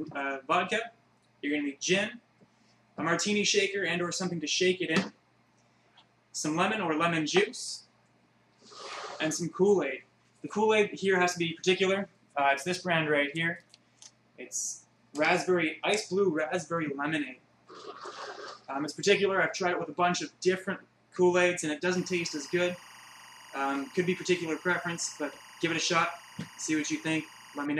need uh, vodka, you're going to need gin, a martini shaker and or something to shake it in, some lemon or lemon juice, and some Kool-Aid. The Kool-Aid here has to be particular. Uh, it's this brand right here. It's raspberry, ice blue raspberry lemonade. Um, it's particular. I've tried it with a bunch of different Kool-Aids, and it doesn't taste as good. Um, could be particular preference, but give it a shot. See what you think. Let me